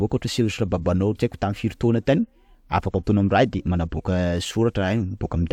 abôka, ohatra hoe: soratra an'ny babanao tsy haiko tamin'ny firy taona tany! _x000D_ Afaka ataonao amin'ny raha io de manabôka soratra raha io mibôka amin'ny